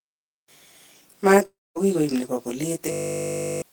Mathew kokikoib nebo bolet eng